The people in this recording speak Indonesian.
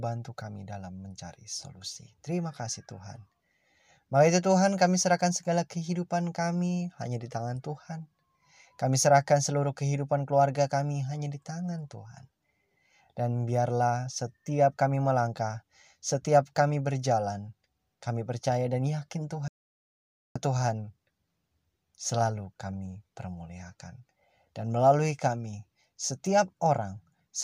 bantu kami dalam mencari solusi. Terima kasih Tuhan. Maka itu Tuhan kami serahkan segala kehidupan kami hanya di tangan Tuhan. Kami serahkan seluruh kehidupan keluarga kami hanya di tangan Tuhan. Dan biarlah setiap kami melangkah, setiap kami berjalan, kami percaya dan yakin Tuhan, Tuhan selalu kami permuliakan. Dan melalui kami, setiap orang